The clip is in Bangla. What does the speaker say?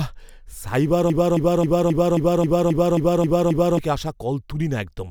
সাইবার থেকে আসা কল তুলি না একদম।